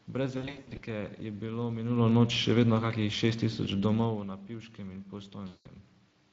Brez elektrike je bilo minulo noč še vedno kakih šest tisoč domov na Pivškem in Postojnskem.